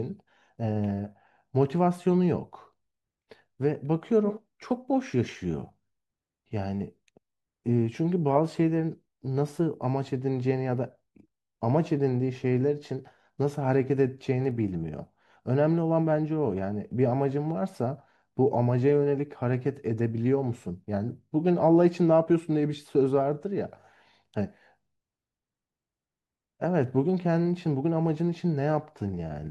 e, motivasyonu yok. Ve bakıyorum çok boş yaşıyor. Yani e, çünkü bazı şeylerin nasıl amaç edineceğini ya da amaç edindiği şeyler için nasıl hareket edeceğini bilmiyor. Önemli olan bence o. Yani bir amacın varsa bu amaca yönelik hareket edebiliyor musun? Yani bugün Allah için ne yapıyorsun diye bir şey söz vardır ya. Hani, evet bugün kendin için, bugün amacın için ne yaptın yani?